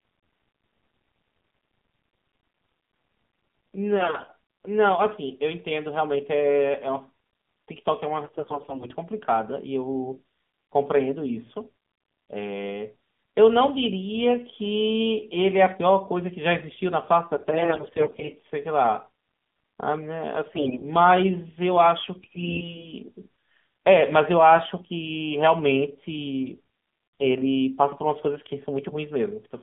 Não, não, assim, eu entendo, realmente é, é uma- TikTok é uma situação muito complicada e eu compreendo isso. Eu não diria que ele é a pior coisa que já existiu na face da Terra, não sei o que, não sei o que lá. Ah, né, Assim, mas eu acho que. É, mas eu acho que realmente ele passa por umas coisas que são muito ruins mesmo. Tipo assim,